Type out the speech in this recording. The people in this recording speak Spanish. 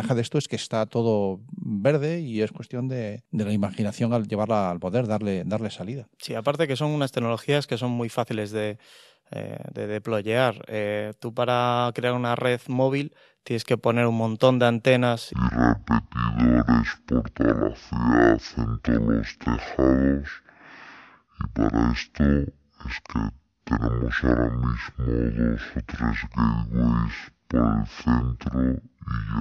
de esto es que está todo verde y es cuestión de, la imaginación al llevarla al poder, darle, darle salida. Sí, aparte que son unas tecnologías que son muy fáciles de, eh, deployar. Eh, tú para crear una red móvil tienes que poner un montón de antenas y repetidores por toda la ciudad, en todos los tejados. Y para esto es que tenemos ahora mismo dos o tres gateways por el centro y